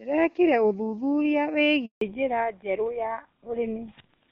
Ndĩrekire ũthuthuria wĩgie njĩra njerũ ya ũrĩmi.